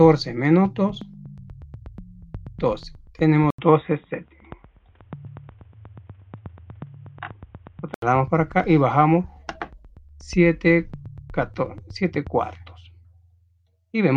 14 menos 2, 12. Tenemos 12 séptimos. Lo trasladamos para acá y bajamos 7, 14, 7 cuartos. Y vemos